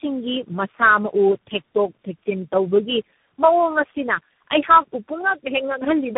ꯃꯁꯥ ꯃꯎ ꯊꯦꯛꯇꯣꯛ ꯊꯦꯛꯆꯤꯟ ꯇꯧꯕꯒꯤ ꯃꯑꯣꯡ ꯑꯁꯤꯅ ꯑꯩꯍꯥꯛꯄꯨ ꯄꯨꯡꯉꯛꯍꯦꯛ ꯉꯛꯍꯜꯂꯤꯗꯥ